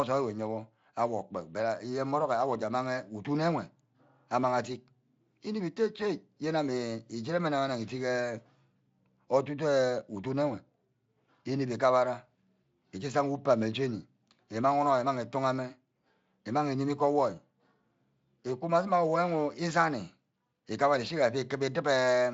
osume owor uyewor awor kpe morock or awor jamag udunne ewe amang adit íneb ítte choi ame eje nnag-anang udick iche ordu-du udick enwe íneb ugubara uje usaha upeme jeni. îmang unum umang utu-ha mme umag unimi ke owoi îku mma nna owoi ésanni ukubu ushinna je ukuboi ídíp enh